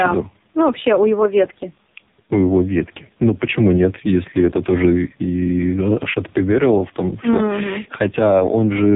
да. в виду? Ну, вообще, у его ветки. У его ветки. Но ну, почему нет, если это тоже и Ашат Певерилов там шло. Mm-hmm. Хотя он